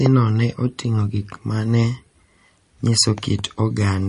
ne oting’o gik ma ne nyiso kit oganda